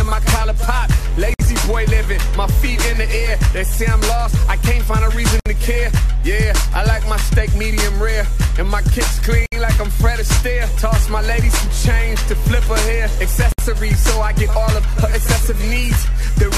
my collar pop. Lazy boy living, my feet in the air. They say I'm lost, I can't find a reason to care. Yeah, I like my steak medium rare. And my kicks clean like I'm Fred Astaire. Toss my lady some change to flip her hair. Accessories, so I get all of her excessive needs. The